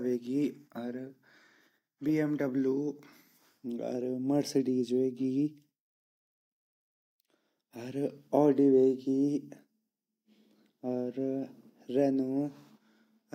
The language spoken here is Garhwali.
वेगि अर बी-एम्-डब्लू अर मर्सेडीएस वेगी अर ऑडी वेगी अर रेनो